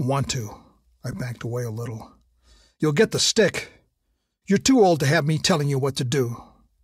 want to. I backed away a little. You'll get the stick. You're too old to have me telling you what to do.